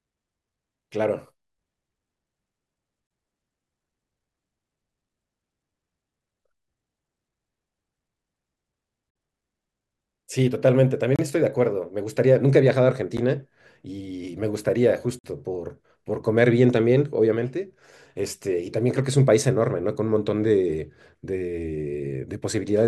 Claro. Sí, totalmente. También estoy de acuerdo. Me gustaría, nunca he viajado a Argentina y me gustaría justo por, por comer bien también, obviamente. Este, y también creo que es un país enorme, ¿no? Con un montón de, de, de posibilidades